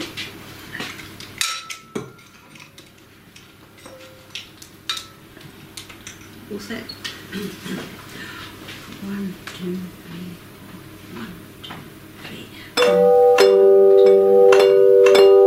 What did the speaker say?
All set. One, two.